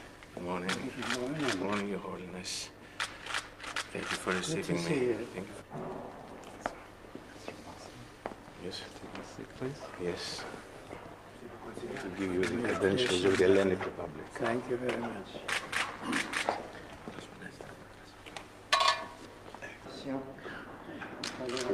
Good morning. Good morning. Good morning, Your Holiness. Thank you for receiving Good to me. you. Thank you. Yes. Take a seat, please. Yes. To give you the credentials of the Hellenic Republic. Thank you very much.